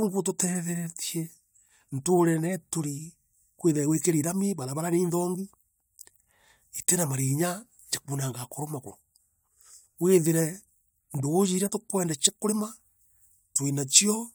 Murungu ntuurene ii turi kurithire gwikiri rami baebara niinthongi itira marinya jakuunanga akuru maguru kwithire nduugu tukwenda eia kurima twinachio